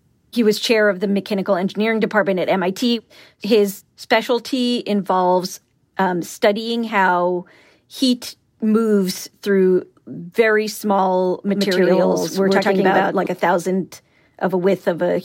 He was chair of the mechanical engineering department at MIT. His specialty involves um, studying how heat moves through very small materials. We're talking about like a thousandth of a width of a